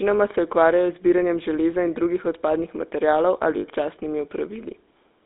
Večinoma se ukvarjajo z zbiranjem železa in drugih odpadnih materialov ali občasnimi opravili.